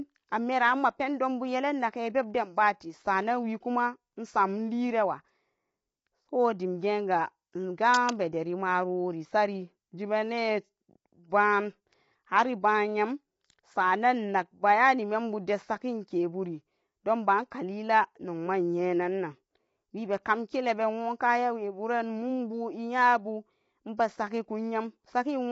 a mera mapendonbu yelen naken eh bebden bate sa'anan wikuma esamlirawa, ko dimghega ingabederi marori sari jimane ba'an harbanyam sa'anan inag bayani da sakinke buri, dunba kalilanba nyanan nan webe kamki leben nwo kayaweburen mumbu iyabu basaginbun nyam sagin